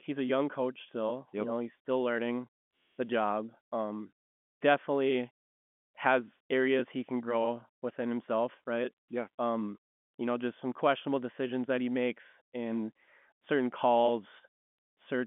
He's a young coach still. Yep. You know, he's still learning the job. Um, definitely has areas he can grow within himself. Right. Yeah. Um, you know, just some questionable decisions that he makes in certain calls,